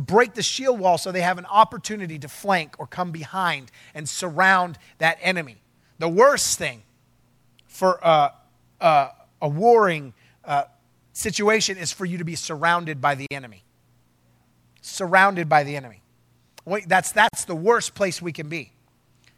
break the shield wall so they have an opportunity to flank or come behind and surround that enemy. The worst thing for uh, uh, a warring uh, situation is for you to be surrounded by the enemy surrounded by the enemy. That's, that's the worst place we can be.